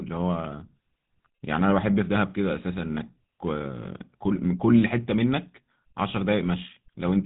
واللي هو يعني انا بحب في دهب كده اساسا انك آه، كل من كل حتة منك عشر دقايق مشي لو انت